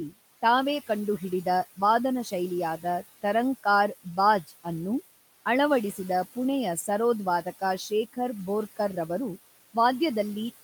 ತಾವೇ ಕಂಡುಹಿಡಿದ ವಾದನ ಶೈಲಿಯಾದ ತರಂಕಾರ್ ಬಾಜ್ಅನ್ನು ಅಳವಡಿಸಿದ ಪುಣೆಯ ಸರೋದ್ ವಾದಕ ಶೇಖರ್ ಬೋರ್ಕರ್‌ರವರು ವಾದ್ಯದಲ್ಲಿ